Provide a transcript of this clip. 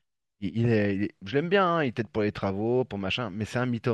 il, il est, il est- je l'aime bien, hein, il t'aide pour les travaux, pour machin, mais c'est un mythomane.